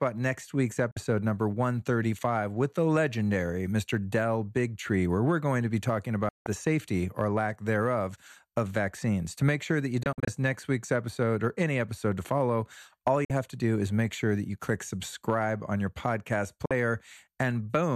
about next week's episode number 135 with the legendary Mr. Del Bigtree, where we're going to be talking about the safety or lack thereof of vaccines. To make sure that you don't miss next week's episode or any episode to follow, all you have to do is make sure that you click subscribe on your podcast player, and boom,